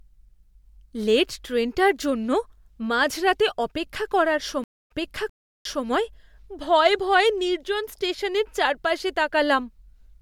Late ট্রেনটার জন্য মাঝরাতে অপেক্ষা সময় ভয়ে ভয়ে নির্জন স্টেশনের চারপাশে তাকালাম।